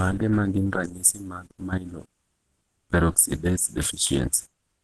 Mage magin ranyisi mag Myeloperoxidase deficiency?